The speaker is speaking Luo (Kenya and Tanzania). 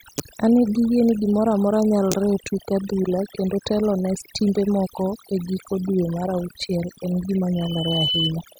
"An gi yie ni gimoro amora nyalore e tuk adhula kendo telone timbe moko e giko dwe mar auchiel en gima nyalore ahinya.